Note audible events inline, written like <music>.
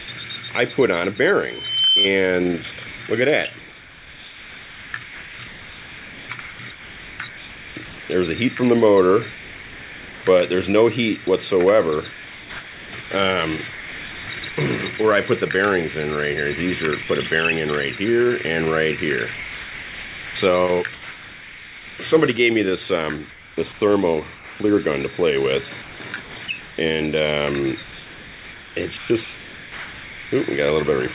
I put on a bearing, and look at that. There's a heat from the motor, but there's no heat whatsoever. Um, <clears throat> where I put the bearings in right here. These are put a bearing in right here and right here. So somebody gave me this um, this thermo flare gun to play with, and um, it's just ooh, we got a little bit of